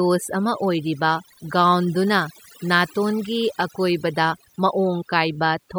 ꯌꯣꯖ ꯑꯃ ꯑꯣꯏꯔꯤꯕ ꯒꯥꯎꯟꯗꯨꯅ ꯅꯥꯇꯣꯟꯒꯤ ꯑꯀꯣꯏꯕꯗ ꯃꯑꯣꯡ ꯀꯥꯏꯕ